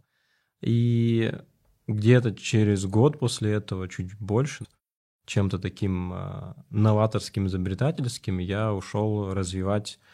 И где-то через год после этого, чуть больше, чем-то таким э, новаторским, изобретательским, я ушел развивать